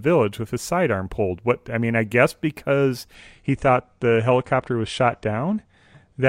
village with his sidearm pulled. What I mean, I guess because he thought the helicopter was shot down, that